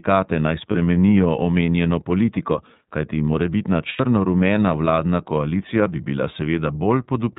sindikate, naj spremenijo omenjeno politiko, kajti morebitna črno-rumena vladna koalicija bi bila seveda bolj pod